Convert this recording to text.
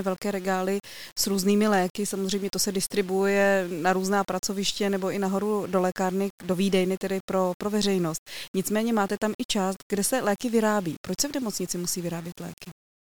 velké regály s různými léky. Samozřejmě to se distribuuje na různá pracoviště nebo i nahoru do lékárny, do výdejny, tedy pro, pro veřejnost. Nicméně máte tam i část, kde se léky vyrábí. Proč se v nemocnici musí vyrábět léky?